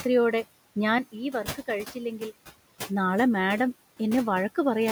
രാത്രിയോടെ ഞാൻ ഈ വർക് കഴിച്ചില്ലെങ്കിൽ നാളെ മാഡം എന്നെ വഴക്കു പറയാരിക്കും.